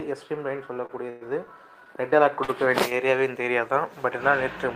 extreme rain சொல்லக்கூடியது red alert கொடுக்க வேண்டிய ஏரியாவே இந்த ஏரியா தான் பட் என்ன நேற்று